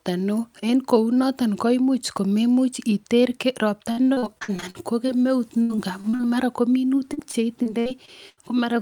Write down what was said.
ne oo en kou noton ko imuuch komemuch iter ropta ne oo anan ko kemeut ne oo ngamun mara ko minutik cheitindoi ko mara